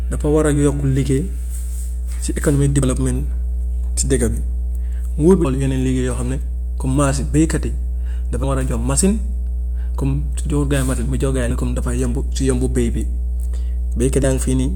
dafa war a yokk liggéey si économie development si dëkka bi. Nguur bi xool yenn liggéey yoo xam ne comme maa si béykat yi daf war a jox machine, comme su joxul gaa yi machine mu jox gaa yi ne comme dafay yomb ci yomb béy bi. Béykat yaa ngi fii nii,